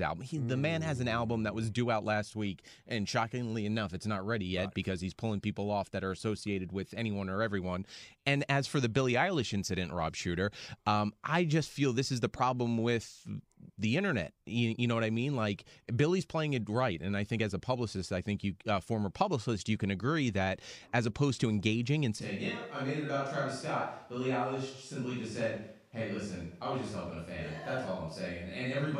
album, he, the mm. man man has an album that was due out last week, and shockingly enough, it's not ready yet right. because he's pulling people off that are associated with anyone or everyone. And as for the Billie Eilish incident, Rob Shuter, um, I just feel this is the problem with the internet. You, you, know what I mean? Like Billie's playing it right, and I think as a publicist, I think you, uh, former publicist, you can agree that as opposed to engaging and saying, "Yeah, I made it about Travis Scott," Billie Eilish simply just said, hey listen i was just helping a fan yeah. that's all i'm saying and everybody